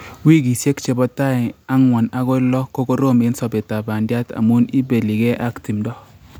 wikisiek chebo tai angwan agoi lo kokoroom en sobetab bandiat amu ibelige ak timdo.